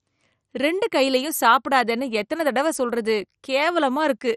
ரெண்டு கையிலயும் சாப்பிடாதேன்னு எத்தனை தடவை சொல்றது, கேவலமா இருக்கு.